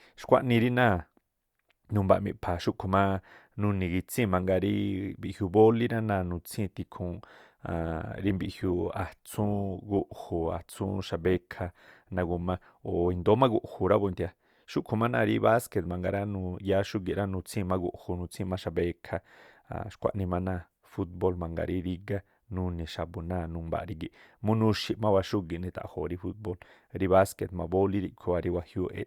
xkuanii rí náa̱ numbaa miꞌpha̱a̱a. Xúꞌkhu̱ má nuni̱ gitsíi̱n mangaa rí mbijiuu bolí rá náa̱ nutsíi̱n tikhuun rí mbiꞌjiuu atsúún guꞌju̱ atsúún xa̱bekha o̱ indóó má guꞌju̱ rabuntia xúku̱ má náa̱ baskeꞌ mangaa rá nuꞌyáá xúgi̱ꞌ rá nitsíi̱n má guꞌju̱, nitsíi̱n má xa̱bekha xkhuaꞌnii má náa̱ fútꞌbóo̱l mangaa rí rígá nuni̱ xa̱bu̱ náa̱ numbaa̱ rígi̱ꞌ múú nuxi̱ꞌ máwáa̱ nita̱ꞌjo̱o̱ rí fútꞌbóo̱l, rí baskeꞌ jma̱a bolí ríꞌkhui rí wajiúúꞌ